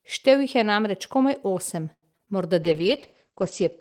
Štel jih je namreč komaj osem, morda devet, ko si je